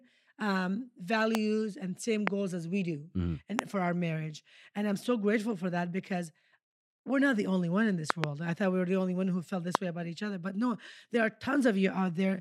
um, values and same goals as we do, mm and for our marriage. And I'm so grateful for that because we're not the only one in this world. I thought we were the only one who felt this way about each other, but no, there are tons of you out there